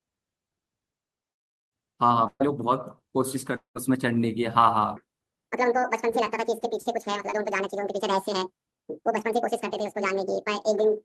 हाँ हाँ पहले वो बहुत कोशिश करते उसमें चढ़ने की हाँ हाँ मतलब उनको बचपन से लगता था कि इसके पीछे कुछ है मतलब जो उनको जानना चाहिए जो उनके पीछे रहस्य है वो बचपन से कोशिश करते थे उसको जानने की पर एक दिन फिर